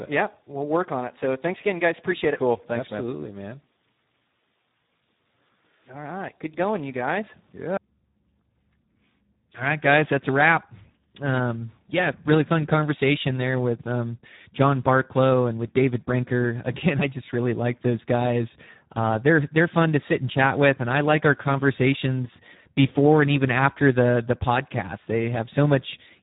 it. Yep, we'll work on it. So thanks again, guys. Appreciate it. Cool. Thanks, Absolutely, man. man. All right. Good going, you guys. Yeah. All right, guys. That's a wrap. Um, yeah, really fun conversation there with um, John Barklow and with David Brinker. Again, I just really like those guys. Uh, they're they're fun to sit and chat with, and I like our conversations before and even after the the podcast. They have so much